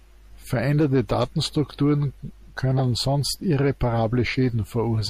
Veränderte Datenstrukturen können sonst irreparable Schäden verursachen.